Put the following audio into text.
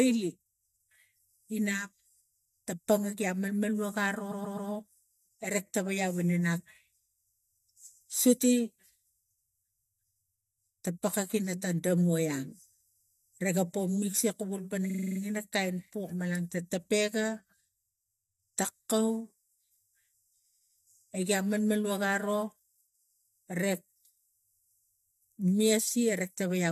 tawai avina na nat suti ta pakak ina ta domaian rega po misiat ta kuwul ina pa kain pok malang ta pega ta kau egia malmal waga ro nek niasi tawai